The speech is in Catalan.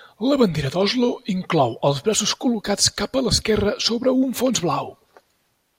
La bandera d'Oslo inclou els braços col·locats cap a l'esquerra sobre un fons blau.